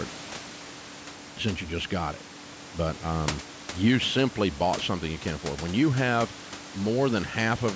it, since you just got it. But um, you simply bought something you can't afford. When you have more than half of